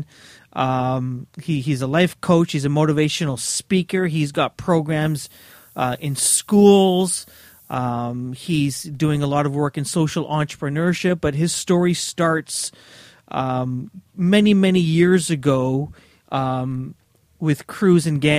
Um, he, he's a life coach. He's a motivational speaker. He's got programs uh, in schools. Um, he's doing a lot of work in social entrepreneurship, but his story starts um, many, many years ago um, with crews and